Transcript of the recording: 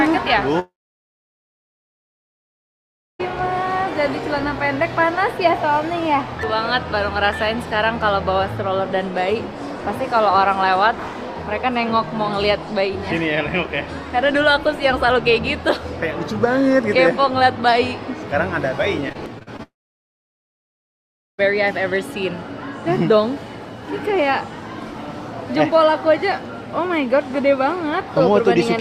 Market ya? Mas. Jadi celana pendek panas ya soalnya ya. Banget baru ngerasain sekarang kalau bawa stroller dan bayi. Pasti kalau orang lewat mereka nengok mau ngeliat bayinya. Sini ya nengok ya. Karena dulu aku sih yang selalu kayak gitu. Kayak lucu banget gitu ya. Kepo ya. ngeliat bayi. Sekarang ada bayinya. strawberry I've ever seen. Lihat dong. Ini kayak jempol eh. aku aja Oh my god, gede banget. Kamu waktu di